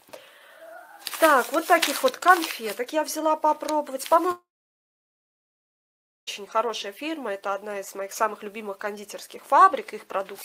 Так, вот таких вот конфеток я взяла попробовать. По-моему, Очень хорошая фирма. Это одна из моих самых любимых кондитерских фабрик, их продукция.